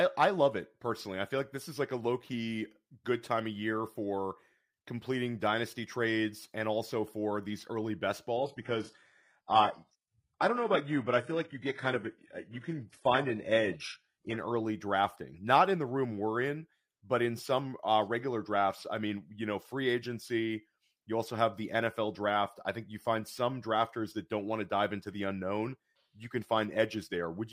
I love it personally. I feel like this is like a low key good time of year for completing dynasty trades and also for these early best balls because uh, I don't know about you, but I feel like you get kind of uh, you can find an edge in early drafting, not in the room we're in, but in some uh, regular drafts. I mean, you know, free agency. You also have the NFL draft. I think you find some drafters that don't want to dive into the unknown. You can find edges there. Would